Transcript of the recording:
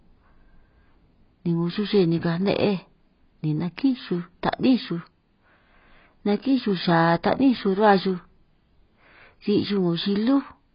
ni 'ngo xuche nika ne'ej, ni nakín xuj ta'ní xuj nakín xuj xa ta'ní ruhua xuj, ri' xuj 'ngo xilú